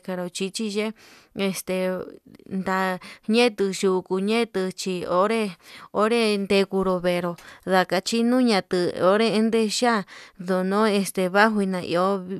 nikada chichi yaa'a este nda'a ñietuu yuku ñetuu ye'e chi onre onre dekuru, venrú ndakache ñuña te onré ndende cha'a ndono este bajuu ne'e iho